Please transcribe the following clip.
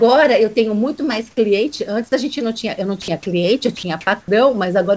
agora eu tenho muito mais cliente. Antes a gente não tinha, eu não tinha cliente, eu tinha patrão, mas agora